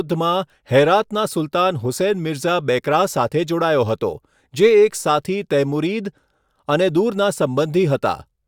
વિરુદ્ધમાં, હેરાતના સુલતાન હુસેન મિર્ઝા બેકરાહ સાથે જોડાયો હતો, જે એક સાથી તૈમુરીદ અને દૂરના સંબંધી હતા.